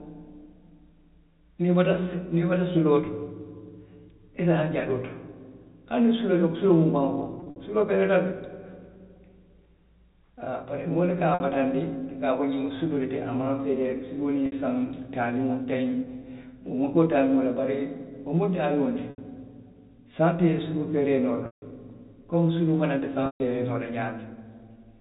niŋ i bota, niŋ i bota suu, niŋ i bota suloo to, i ye taa jatoo to. hani suluo, suluu bunga faŋo, suluo feereeta haa, bari moolu le ka bataandi ka a fo ko ňiŋ suluo le ti a maŋ feerree, suluo niŋ saŋ, taaliŋo teŋ, wo fo ka a bari, wo mu taaliŋo le ti. Saŋ te suluu feeree noo la komi suluu fanaŋ te saŋ feeree noo la ňaamiŋ.